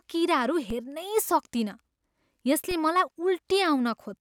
किराहरू हेर्नै सक्तिनँ, यसले मलाई उल्टी आउन खोज्छ।